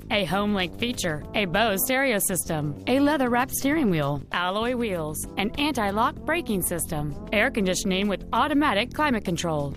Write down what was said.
a home link feature, a Bose stereo system, a leather wrapped steering wheel, alloy wheels, an anti lock braking system, air conditioning with automatic climate control,